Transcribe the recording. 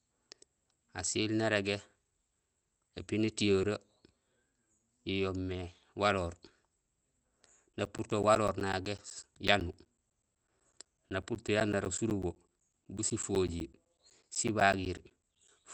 asiil narégé épiin étiyoree yo yoomé: waroor, naputo waroor nagé yanuur, naputo yanuur nagé surubo, bu sifojiir, sibagiir,